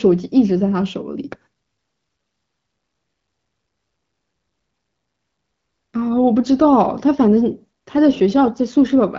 手机一直在他手里。啊，我不知道，他反正他在学校在宿舍玩，